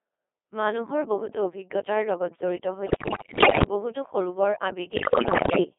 মানুহৰ বহুতো অভিজ্ঞতাৰ লগত জড়িত হৈ থাকে বহুতো সৰু বৰ আবেগিক অনুভূতি